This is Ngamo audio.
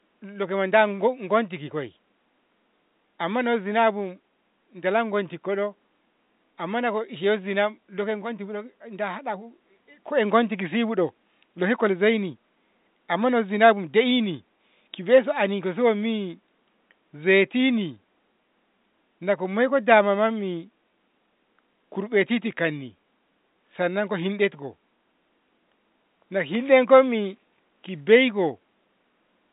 amma nayo zinabu dalongonti koi amma nako ishe yo zina nahaɗano ko eh gomti kisibu do? leko goli zaini amma yo zinabu ko da'eni kibesu a likasi wammi zetini na ko moiko damammi kurbetitit kanni sannan ko hindaiko nahiɗetkommi ki beiko